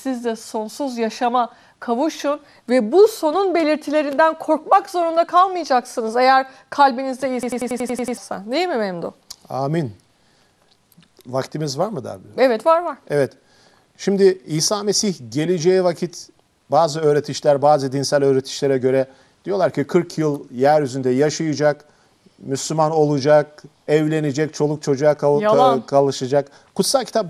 siz de sonsuz yaşama kavuşun ve bu sonun belirtilerinden korkmak zorunda kalmayacaksınız eğer kalbinizde İsa varsa. Değil mi Memdu? Amin. Vaktimiz var mı Darbi? Evet var var. Evet. Şimdi İsa Mesih geleceği vakit bazı öğretişler, bazı dinsel öğretişlere göre diyorlar ki 40 yıl yeryüzünde yaşayacak Müslüman olacak, evlenecek, çoluk çocuğa kal kavuşacak. Kutsal kitap